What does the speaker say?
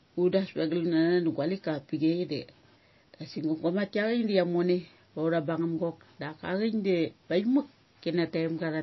un das pe glum na na gualika avapi chai da asik guamaki aik da chia mone va tha bung ngu magok daka paik muk kina taim ga tha